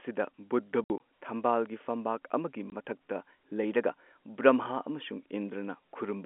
ꯑꯁꯤꯗ ꯕꯨꯙꯕꯨ ꯊꯝꯕꯥꯜꯒꯤ ꯐꯝꯕꯥꯛ ꯑꯃꯒꯤ ꯃꯊꯛꯇ ꯂꯩꯔꯒ ꯕ꯭ꯔꯝꯍꯥ ꯑꯃꯁꯨꯡ ꯏꯟꯗ꯭ꯔꯅ ꯈꯨꯔꯨꯝꯕ